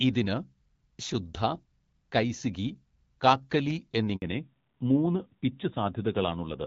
ഇതിന് ശുദ്ധ, കൈസികി, കാക്കലി എന്നിങ്ങനെ മൂന്ന് പിച്ച് സാധ്യതകളാണുള്ളത്.